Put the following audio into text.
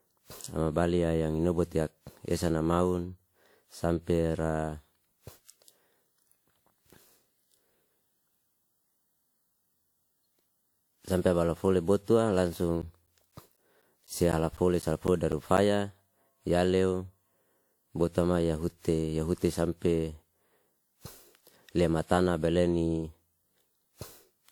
Am balia ya yang inobut yak esana maun, sampe ra sampe balafole botuah langsung si alafole, safudar ufaya, ya lew botuah maye ya hute, ya hute sampe lematanah beleni.